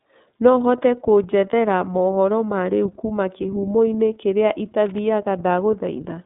no uhote kunjethera mohoro ma riu kũma kihũmo ini kĩria itathiaga ndagũthaĩtha